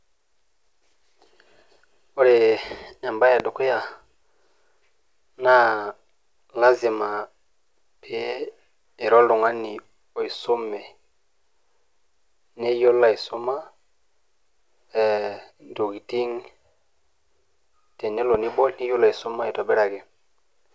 Ore embaye e dukuya naa lazima pee ira oltung'ani oisume, neyiolo aisuma intokitin. Tenelo nibol niyiolo aisuma aitobiraki,